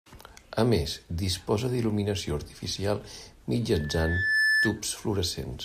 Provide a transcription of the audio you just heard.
A més, disposa d'il·luminació artificial mitjançant tubs fluorescents.